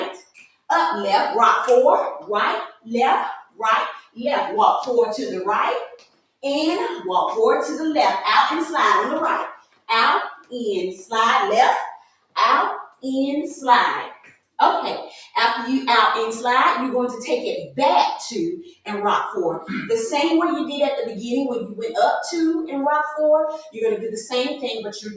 up, left, rock four, right, left, right, left. Walk forward to the right and walk forward to the left. Out and slide on the right. Out, in, slide left, out, in, slide. Okay, after you out and slide, you're going to take it back to and rock four. The same way you did at the beginning when you went up to and rock 4 you're going to do the same thing, but you're